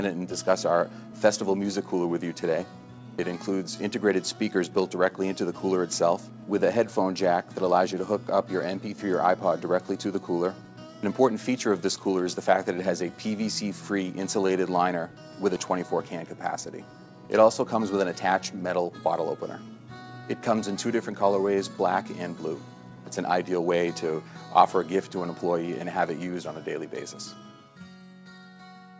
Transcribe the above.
minute and discuss our festival music cooler with you today. It includes integrated speakers built directly into the cooler itself with a headphone jack that allows you to hook up your MP3 or iPod directly to the cooler. An important feature of this cooler is the fact that it has a PVC-free insulated liner with a 24-can capacity. It also comes with an attached metal bottle opener. It comes in two different colorways, black and blue. It's an ideal way to offer a gift to an employee and have it used on a daily basis.